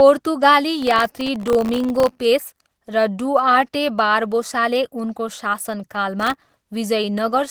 पोर्तुगाली यात्री Domingo Paes र Duarte बारबोसाले उनको शासनकालमा विजयनगर